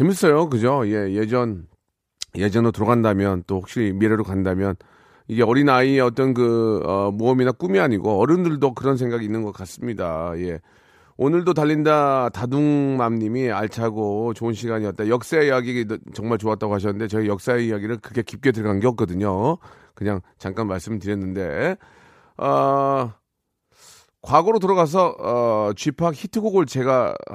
재밌어요. 그죠? 예, 예전 예전으로 돌아간다면 또 혹시 미래로 간다면 이게 어린아이의 어떤 그 어, 모험이나 꿈이 아니고 어른들도 그런 생각이 있는 것 같습니다. 예. 오늘도 달린다 다둥맘 님이 알차고 좋은 시간이었다. 역사 이야기 정말 좋았다고 하셨는데 저희 역사 이야기를 그렇게 깊게 들어간 게 없거든요. 그냥 잠깐 말씀드렸는데 어... 과거로 들어가서 어, 쥐팍 히트곡을 제가